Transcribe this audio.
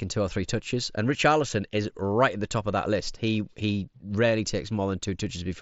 two or three touches. And Richarlison is right at the top of that list. He he rarely takes more than two touches before